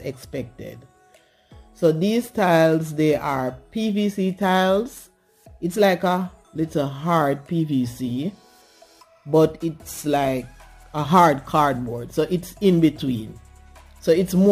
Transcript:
expected. So these tiles, they are PVC tiles. It's like a little hard PVC, but it's like a hard cardboard. So it's in between. So it's more